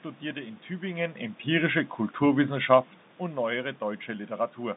studierte in Tübingen Empirische Kulturwissenschaft und Neuere Deutsche Literatur.